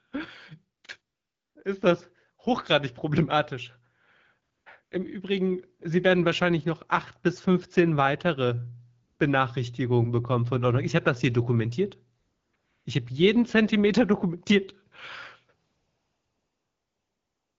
ist das hochgradig problematisch. Im Übrigen, Sie werden wahrscheinlich noch 8 bis 15 weitere Benachrichtigungen bekommen von Ordnung. Ich habe das hier dokumentiert. Ich habe jeden Zentimeter dokumentiert.